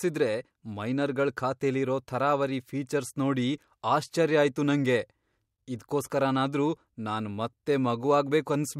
ಹೋಲ್ಸಿದ್ರೆ ಮೈನರ್ಗಳ್ ಖಾತೆಲಿರೋ ಥರಾವರಿ ಫೀಚರ್ಸ್ ನೋಡಿ ಆಶ್ಚರ್ಯ ಆಯ್ತು ನಂಗೆ, ಇದ್ಕೋಸ್ಕರನಾದ್ರೂ ನಾನ್ ಮತ್ತೆ ಮಗುವಾಗ್ಬೇಕು